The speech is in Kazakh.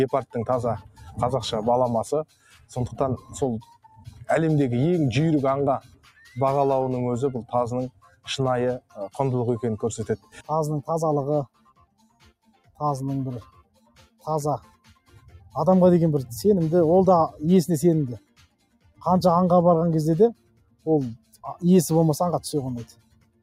гепардтың таза қазақша баламасы сондықтан сол әлемдегі ең жүйрік аңға бағалауының өзі бұл тазының шынайы ә, құндылық екенін көрсетеді тазының тазалығы тазының бір таза адамға деген бір сенімді ол да иесіне сенімді қанша аңға барған кезде де ол иесі болмаса аңға түсе қоймайды